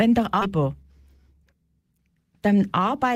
Wenn der Arbeitgeber den